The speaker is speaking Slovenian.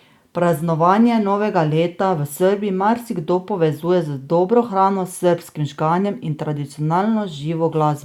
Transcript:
Praznovanje novega leta v Srbiji marsikdo povezuje z dobro hrano, srbskim žganjem in tradicionalno živo glasbo.